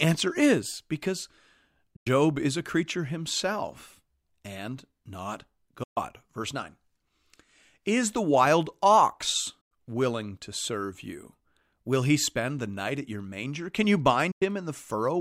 answer is because Job is a creature himself and not God. Verse 9. Is the wild ox willing to serve you? Will he spend the night at your manger? Can you bind him in the furrow